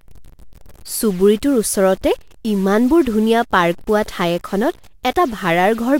চুবুৰীটোৰ ওচৰতে ইমানবোৰ ধুনীয়া পাৰ্ক পোৱা ঠাই এখনত এটা ভাড়াৰ ঘৰ